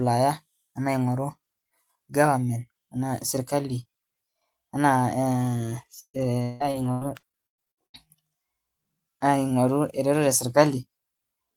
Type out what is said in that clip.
aingoru serkali anaa aingoru eretoto eserkali